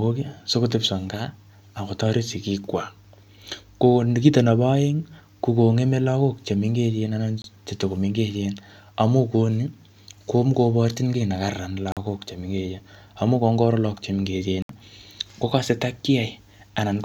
lagok sikotepso en gaa akotoret sigikwak, koo kita nebo aeng ko kong'em lagok chemengechen anan cheto komengechen amun koni komokoborchin kii nekararan lagok chemengechen amun ni kokngoro lagok chemengechen kokase takyai anan